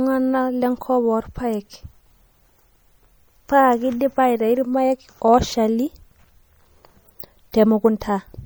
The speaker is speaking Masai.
lltung'anak lenkop oo irpaek paa kidipa aitau irpaek oshali temukunda